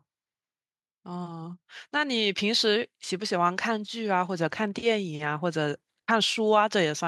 嗯，那你平时喜不喜欢看剧啊，或者看电影啊，或者看书啊？这也算